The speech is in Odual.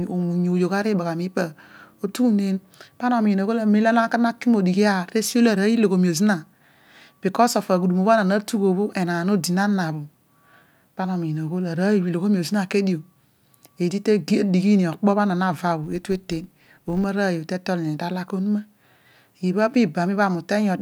onyu, bkos of aghudum obho ana taghobho enaan odi naana bho arooy bho iloghonio zina kedio eedi te dighini okpo ana na va etu eten omo aroy bho tetolini talaka onuma ibaha pu ibam ibha ami uteeny